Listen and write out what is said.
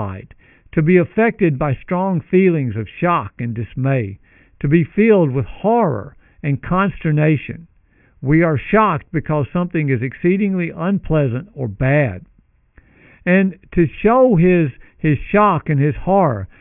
to be affected by strong feelings of shock and dismay, to be filled with horror and consternation. We are shocked because something is exceedingly unpleasant or bad. And to show his, his shock and his horror,